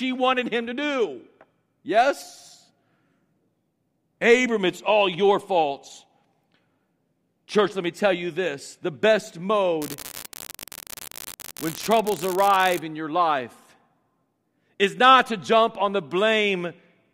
wanted him to do. Yes? Abram, it's all your faults. Church, let me tell you this the best mode when troubles arrive in your life is not to jump on the blame